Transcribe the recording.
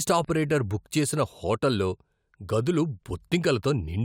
operator book చేసిన హోటల్లో గదులు బొద్దింకలతో